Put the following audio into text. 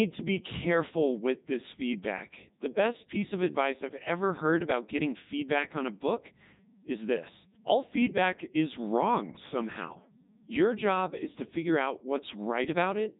to be careful with this feedback. The best piece of advice I've ever heard about getting feedback on a book is this all feedback is wrong somehow. Your job is to figure out what's right about it